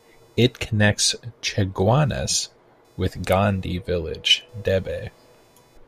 It connects Chaguanas with Ghandi Village, Debe.